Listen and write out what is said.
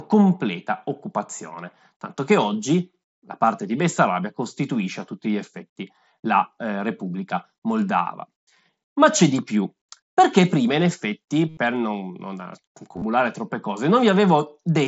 completa occupazione. Tanto che oggi la parte di Bessarabia costituisce a tutti gli effetti la eh, Repubblica Moldava. Ma c'è di più, perché prima in effetti, per non, non accumulare troppe cose, non vi avevo